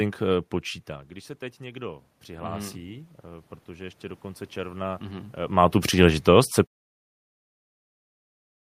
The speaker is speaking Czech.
eh, počítá. Když se teď někdo přihlásí, mm-hmm. protože ještě do konce června mm-hmm. má tu příležitost se přihlásit do toho letošního ESG